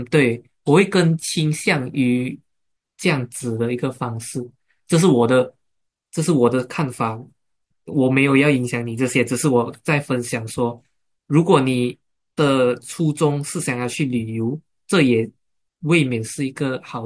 对，我会更倾向于这样子的一个方式，这是我的，这是我的看法。我没有要影响你这些，只是我在分享说，如果你的初衷是想要去旅游。这也未免是一个好